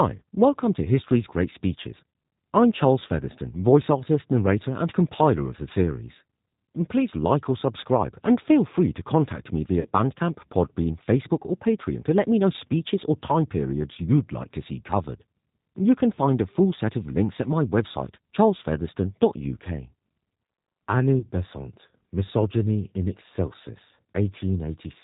Hi, welcome to History's Great Speeches. I'm Charles Featherstone, voice artist, narrator, and compiler of the series. Please like or subscribe, and feel free to contact me via Bandcamp, Podbean, Facebook, or Patreon to let me know speeches or time periods you'd like to see covered. You can find a full set of links at my website, charlesfeatherstone.uk. Annie Besant, Misogyny in Excelsis, 1887.